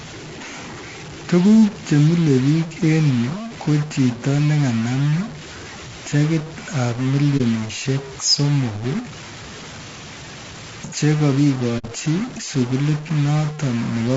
Tuguuk che milee biik en Yuu ko chitoo nekanaam chekiit ab milionishhek somok ii che kagigochii sugulita notoon nebo